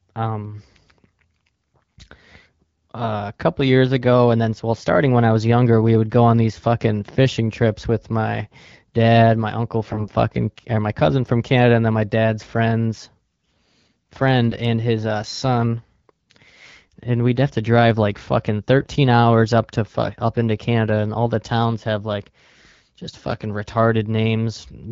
Um, uh, a couple years ago, and then well, starting when I was younger, we would go on these fucking fishing trips with my dad, my uncle from fucking or my cousin from Canada, and then my dad's friends friend and his uh, son and we'd have to drive like fucking 13 hours up to fu- up into Canada and all the towns have like just fucking retarded names